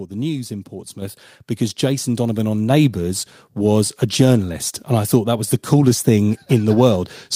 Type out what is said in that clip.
The News in Portsmouth because Jason Donovan on Neighbours was a journalist. And I thought that was the coolest thing in the world.